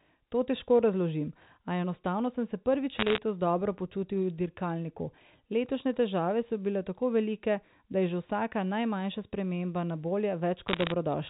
To težko razložim, a enostavno sem se prvič letos dobro počutil v dirkalniku, letošnje težave so bile tako velike, da je že vsaka najmanjša sprememba na bolje več kot dobrodošla.